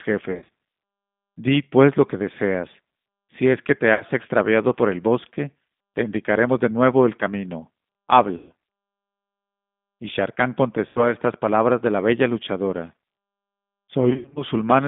jefes Di pues lo que deseas. Si es que te has extraviado por el bosque, te indicaremos de nuevo el camino. Habla. Y sharkán contestó estas palabras de la bella luchadora. Soy un musulmán